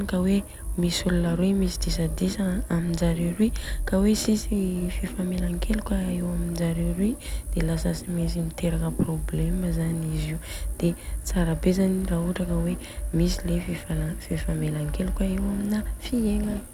ka hoe misy olona roy misy disadisa aminjareo roy ka hoe tsisy ny fifamelankeloka eo aminjareo roy de lasa tsy mentsy miteraka problème zany izy io, de tsara be zany ra ohatra ka hoe misy le fifamelankeloka amina fiegnana.